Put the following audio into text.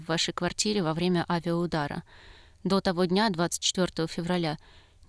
в вашей квартире во время авиаудара. До того дня, 24 февраля,